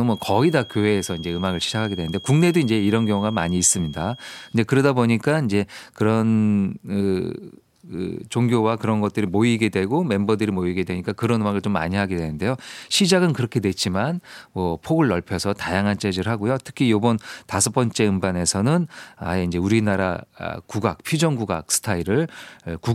뭐 거의 다 교회에서 이제 음악을 시작하게 되는데 국내도 이제 이런 경우가 많이 있습니다. 근데 그러다 보니까 이제 그런 으, 어, 그 종교와 그런 것들이 모이게 되고 멤버들이 모이게 되니까 그런 음악을 좀 많이 하게 되는데요. 시작은 그렇게 됐지만 뭐 폭을 넓혀서 다양한 재즈를 하고요. 특히 이번 다섯 번째 음반에서는 아예 이제 우리나라 아, 국악 퓨전 국악 스타일을